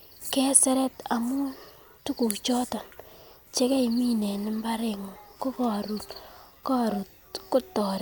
keseret amun tuguk choton chekeimin en mbaretng'ung ko koron korut kotoretin